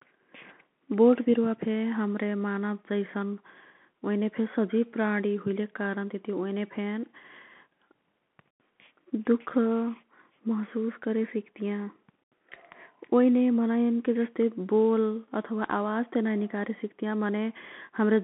बोटविरुवा फे हम्मरे मानव जैसन ओईने फे सजिब प्राणी हुइलेक कारन तिती ओइने फे दुख महसुस करे सिक्तियाँ। ओईने मनैन्के जस्ते बोल अथवा आवाजते नाई निकारे सिक्तियाँ मने हाम्रे